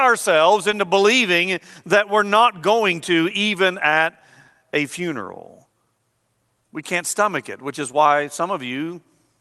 ourselves into believing that we're not going to even at a funeral. We can't stomach it, which is why some of you